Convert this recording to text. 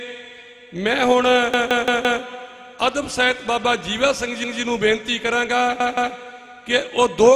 ਮੈਂ ਹੁਣ ਅਦਬ ਸਹਿਤ ਬਾਬਾ ਜੀਵਾ ਸਿੰਘ ਜੀ ਨੂੰ ਬੇਨਤੀ ਕਰਾਂਗਾ ਕਿ ਉਹ 2